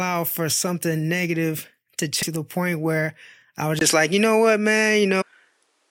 allowed for something negative to change to the point where I was just like, you know what, man, you know,